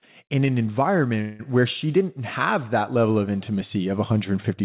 in an environment where she didn't have that level of intimacy of 150